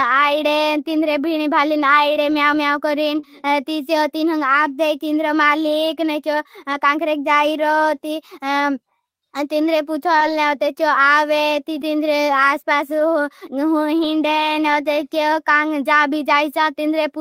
आईडे पुछल पुछल आसपास हिंदे। आईडे म्याओ म्याओ करिन। तिंद्र मालिक पुछल पुछल आसपास हिंदे। आईडे म्याओ म्याओ कर रोती चेवी। आईडे पुछल पुछल आसपास हिंदे। तिंद्र मालिक